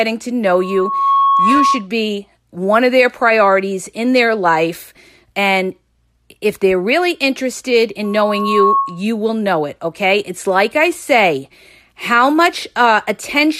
getting to know you, you should be one of their priorities in their life. And if they're really interested in knowing you, you will know it, okay? It's like I say, how much uh, attention